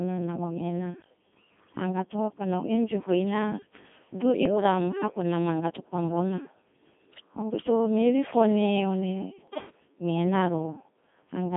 ona namo mihe na angato hako nau enjo hoi na do iora amo hako namo angato pambo pambuto evi fone one mihe na ro angait